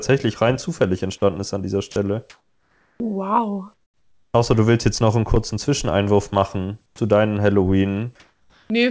tatsächlich rein zufällig entstanden ist an dieser Stelle. Wow. Außer du willst jetzt noch einen kurzen Zwischeneinwurf machen zu deinen Halloween. Nee,